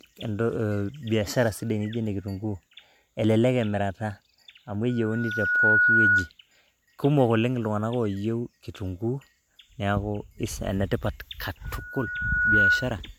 biashara sidai naijo ena e kitunguu .Elelek emirata amu keyieuni te pooki wueji. Kumok oleng iltunganak oyieu kitunguu niaku ene tipat katukul biashara